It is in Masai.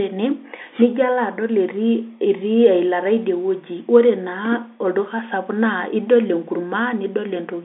tene nijo alo adol etii eilata idie weji ore naa ore naa tolduka sapuk idol enkurma nidol